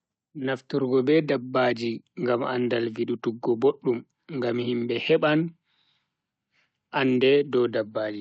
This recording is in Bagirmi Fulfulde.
Nafturgo be dabbaji ngam andaal vidutuggo boddum. Ngam himbe heban ande dow dabbaji.